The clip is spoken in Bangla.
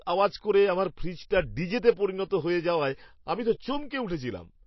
আওয়াজ করে আমার ফ্রিজটা ডিজেতে পরিণত হয়ে যাওয়ায় আমি তো চমকে উঠেছিলাম!